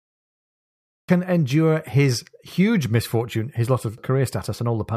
can endure his huge misfortune, his loss of career status, and all the